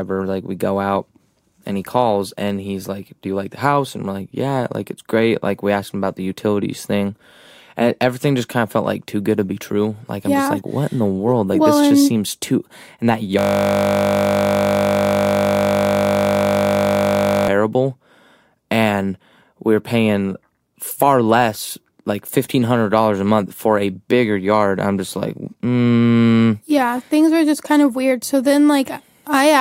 whatever, like we go out and he calls and he's like, Do you like the house? And we're like, Yeah, like it's great. Like we asked him about the utilities thing. And everything just kind of felt like too good to be true. Like I'm yeah. just like, what in the world? Like well, this just seems too. And that yard, comparable, and we we're paying far less like $1500 a month for a bigger yard i'm just like mm. yeah things were just kind of weird so then like i